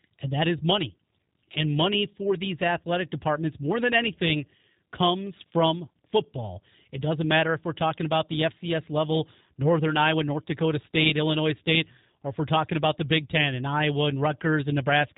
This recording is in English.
and that is money. And money for these athletic departments, more than anything, comes from football. It doesn't matter if we're talking about the FCS level, Northern Iowa, North Dakota State, Illinois State, or if we're talking about the Big Ten and Iowa and Rutgers and Nebraska